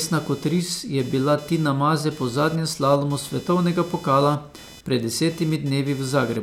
Besna kot ris je bila Tina Maze po zadnjem slalomu svetovnega pokala pred desetimi dnevi v Zagrebu.